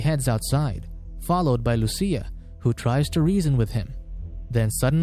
heads outside, followed by Lucia, who tries to reason with him. Then suddenly,